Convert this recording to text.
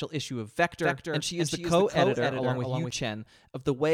issue of Vector, and she is the co editor, along with Yu Chen, of The Way